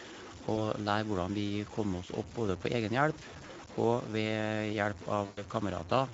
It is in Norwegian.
Og lære hvordan vi kom oss opp både på egen hjelp og ved hjelp av kamerater.